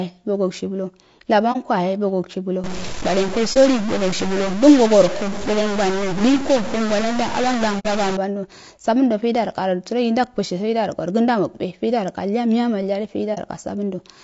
yahe bogoshibwelo labowanko yahe bogov shibulo gwelenkoisoli bogo shiblo kango goroko bogoubando linko yohe bonmbangəda abandan bogo abandan bogo abando sabundo jada rokado sərogi ndag pishid jeida rokado kənda məkbe heida rokado mailae